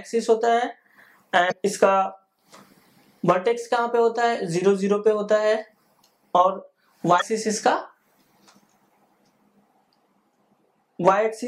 axis होता है इसका वर्टेक्स कहाँ पे होता है जीरो जीरो पे होता है और वाई एक्सिस इसका वाई एक्सिस